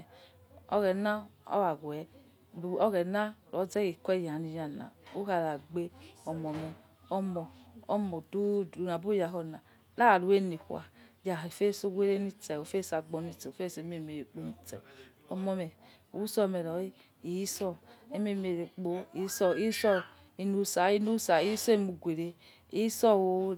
oghena owa ghua. Wewe ze ikhue yali yala ukha ragbe omo odu odu ebukha kho khare alikhua ya facing uwere selu face aigbo sel omouie usome re iso usem men re rere kpo iso, iso mughuere iso